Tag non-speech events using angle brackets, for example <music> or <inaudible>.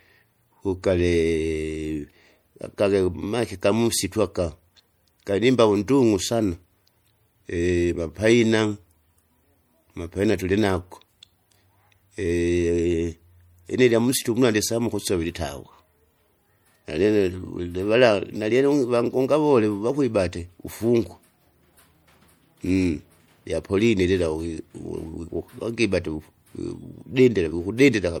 hukalee akage mmake kamusitu aka, kalinimbavu ndung'u sana, <hesitation> mapaina, mapaina tulinago, <hesitation> ini lyamusitu mula ndisame ukusove litawa. Nalyene livu livala nalyene ungu vangu ungavule vakwibate ufungu, <noise> <hesitation> lyapolini lila owe owukuki longa uvufu igudindile wukudindira